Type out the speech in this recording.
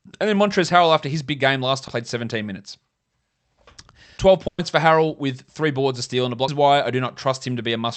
And then Montrezl Harrell, after his big game last time played 17 minutes. 12 points for Harrell with three boards, a steal, and a block. is why I do not trust him to be a must